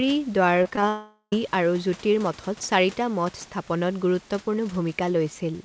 দ্বাৰকা, আৰু জ্যোতিৰ্মঠত চাৰিটা মঠ স্থাপনত গুৰুত্বপূৰ্ণ ভূমিকা লৈছিল।